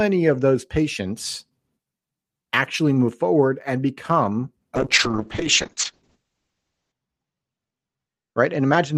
many of those patients actually move forward and become a true patient? Right. And imagine